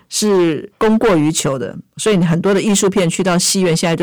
是供过于求的，所以你很多的艺术片去到戏院，现在都